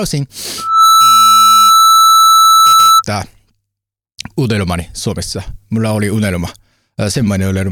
halusin mm, toteuttaa unelmani Suomessa. Mulla oli unelma semmoinen löydymä,